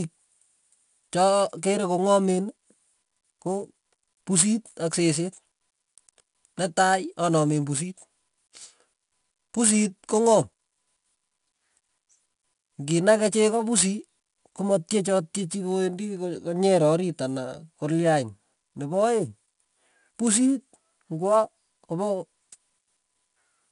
cha keere ko ng'amen, ko pusit ak seseet, netai anamen pusit, pusit kong'am, ng'inake chejo pusi, komatyech a tyechi kowendi ko- konyere orit anan kolyain, nepo aeng', pusit ng'wo kopo